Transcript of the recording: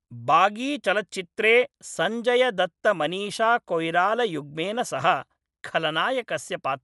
बागीचलच्चित्रे संजयदत्तमनीषाकोयिरालायुग्मेन सह खलनायकस्य